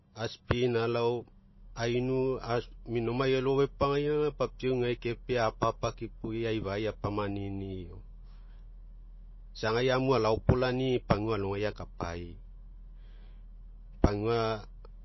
a alao, ainu minomai elofepagai, papiau gai kepea apapakipoi, aifai apanini'i, isagai amu alaopolani'i pagua alogai akapai. Pagua,